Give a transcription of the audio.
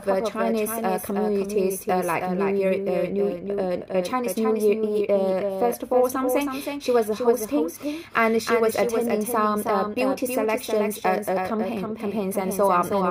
couple of uh, Chinese uh, communities uh, like New Year, uh, New uh, Chinese New Year festival or something. She was hosting, and she was attending some beauty selections campaign campaigns and so